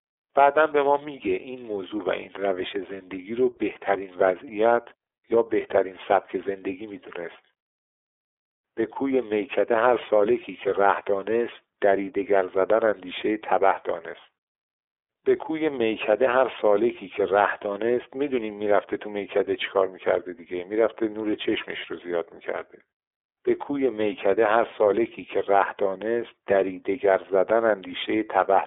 بعدا به ما میگه این موضوع و این روش زندگی رو بهترین وضعیت یا بهترین سبک زندگی میدونست به کوی میکده هر سالکی که ره دانست دریدگر زدن اندیشه تبه دانست به کوی میکده هر سالکی که ره دانست میدونیم میرفته تو میکده چیکار میکرده دیگه میرفته نور چشمش رو زیاد میکرده به کوی میکده هر سالکی که ره دانست دگر زدن اندیشه تبه